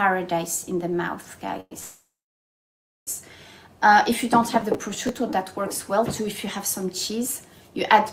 paradise in the mouth, guys. Uh, if you don't have the prosciutto, that works well too. If you have some cheese, you add